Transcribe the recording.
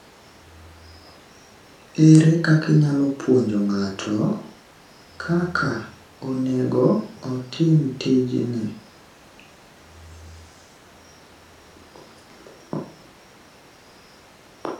No views.